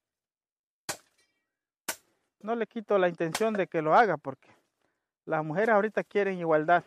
No le quito la intención de que lo haga porque las mujeres ahorita quieren igualdad.